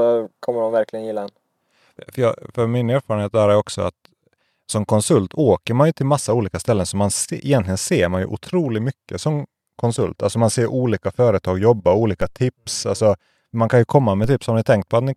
eh, kommer de verkligen gilla en. För, jag, för min erfarenhet där är också att som konsult åker man ju till massa olika ställen så man se, egentligen ser man ju otroligt mycket som konsult. Alltså man ser olika företag jobba, olika tips. Alltså man kan ju komma med tips. Har ni tänkt på att ni